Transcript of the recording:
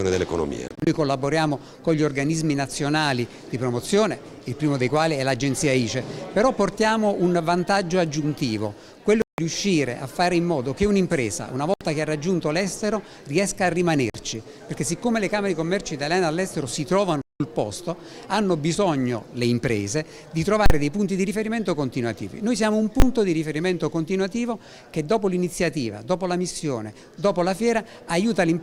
dell'economia. Noi collaboriamo con gli organismi nazionali di promozione il primo dei quali è l'agenzia ICE, però portiamo un vantaggio aggiuntivo, quello riuscire a fare in modo che un'impresa, una volta che ha raggiunto l'estero, riesca a rimanerci, perché siccome le Camere di Commercio italiane all'estero si trovano sul posto, hanno bisogno le imprese di trovare dei punti di riferimento continuativi. Noi siamo un punto di riferimento continuativo che dopo l'iniziativa, dopo la missione, dopo la fiera, aiuta